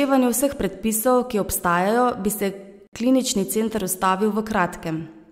vseh predpisov, ki obstajajo, bi se klinični center ustavil v kratkem.